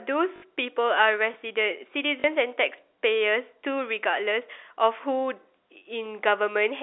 those people are citizens and taxpayers too regardless of who in government